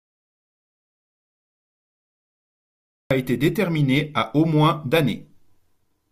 a été déterminé à au moins d'années.